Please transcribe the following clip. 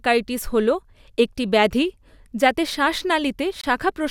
bronchitis হল একটি ব্যাধি যাতে শ্বাসনালীতে শাখা